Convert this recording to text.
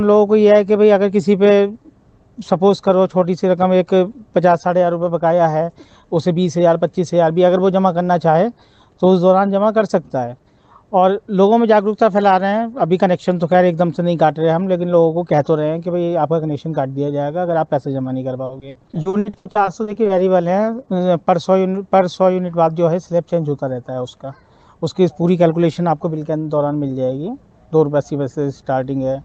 लोगों को ये है कि भाई अगर किसी पे सपोज़ करो छोटी सी रकम एक पचास साढ़े हज़ार रुपये बकाया है उसे बीस हज़ार पच्चीस हज़ार भी अगर वो जमा करना चाहे तो उस दौरान जमा कर सकता है और लोगों में जागरूकता फैला रहे हैं अभी कनेक्शन तो खैर एकदम से नहीं काट रहे हम लेकिन लोगों को कह तो रहे हैं कि भाई आपका कनेक्शन काट दिया जाएगा अगर आप पैसे जमा नहीं कर पाओगे यूनिट के 400 देखिए वेरिएबल हैं पर सौ यूनिट पर सौ यूनिट बाद जो है स्लेब चेंज होता रहता है उसका उसकी पूरी कैलकुलेशन आपको बिल के दौरान मिल जाएगी दो रुपये अस्सी पैसे स्टार्टिंग है